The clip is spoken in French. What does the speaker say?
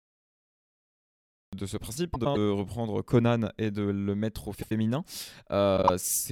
donc de ce principe hein, de reprendre Conan et de le mettre au féminin c'est